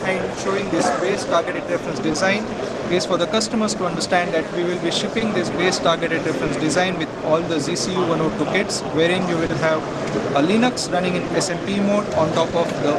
behind showing this base targeted reference design is for the customers to understand that we will be shipping this base targeted reference design with all the ZCU 102 kits wherein you will have a Linux running in SMP mode on top of the